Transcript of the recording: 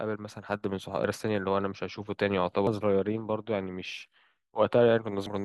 أقابل مثلا حد من صحابي مدرسة تانية اللي هو أنا مش هشوفه تاني يعتبر صغيرين برضو يعني مش وقتها يعني كنا